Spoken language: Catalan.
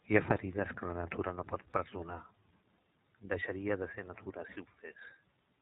Hi ha ferides que la natura no pot perdonar; deixaria de ser natura si ho fes.